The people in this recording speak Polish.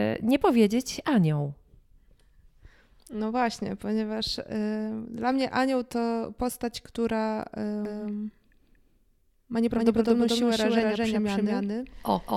nie powiedzieć anioł. No właśnie, ponieważ y, dla mnie anioł to postać, która ma nieprawdopodobną siłę rażenia przemiany o,